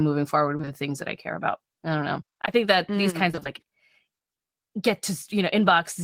moving forward with the things that I care about? I don't know. I think that mm. these kinds of like get to, you know, inbox